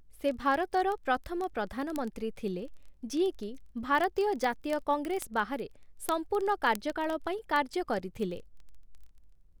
ସେ ଭାରତର ପ୍ରଥମ ପ୍ରଧାନମନ୍ତ୍ରୀ ଥିଲେ, ଯିଏକି ଭାରତୀୟ ଜାତୀୟ କଂଗ୍ରେସ ବାହାରେ ସମ୍ପୂର୍ଣ୍ଣ କାର୍ଯ୍ୟକାଳ ପାଇଁ କାର୍ଯ୍ୟ କରିଥିଲେ ।